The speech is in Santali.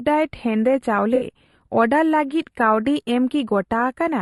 ᱜᱩᱰᱰᱟᱭᱮᱴ ᱦᱮᱸᱫᱮ ᱪᱟᱣᱞᱮ ᱚᱰᱟᱨ ᱞᱟᱜᱤᱫ ᱠᱟᱹᱣᱰᱤ ᱮᱢ ᱠᱤ ᱜᱚᱴᱟ ᱟᱠᱟᱱᱟ